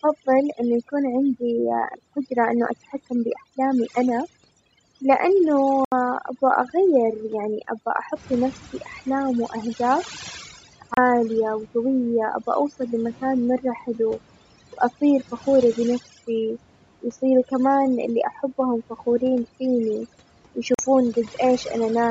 افضل انه يكون عندي القدرة انه اتحكم باحلامي انا لانه ابغى اغير يعني، ابغى احط لنفسي احلام واهداف عالية وقوية، ابى اوصل لمكان مرة حلو واصير فخورة بنفسي ويصيروا كمان اللي احبهم فخورين فيني، ويشوفون قد ايش انا